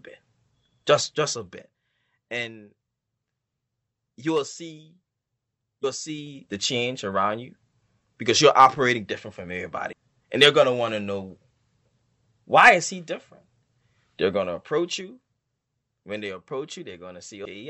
bit, just just a bit, and you'll see you'll see the change around you because you're operating different from everybody and they're gonna want to know why is he different. They're gonna approach you. When they approach you, they're gonna see, okay, he